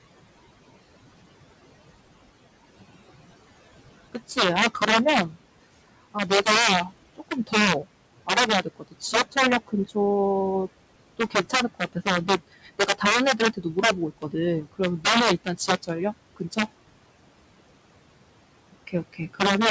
그치. 아, 그러면, 아, 내가 조금 더 알아봐야 될 것 같아. 지하철역 근처도 괜찮을 것 같아서. 근데 내가 다른 애들한테도 물어보고 있거든. 그러면 너는 일단 지하철역 근처? 오케이, 오케이. 그러면